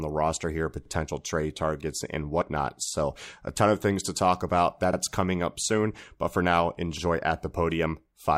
the roster here, potential trade targets and whatnot. So a ton of things to talk about. That's coming up soon, but for now, enjoy at the podium